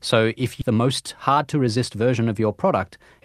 So if the most hard to resist version of your product,